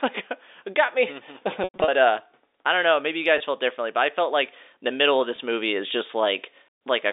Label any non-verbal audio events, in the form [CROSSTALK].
like, uh, got me. Mm-hmm. [LAUGHS] but uh, I don't know. Maybe you guys felt differently, but I felt like the middle of this movie is just like like a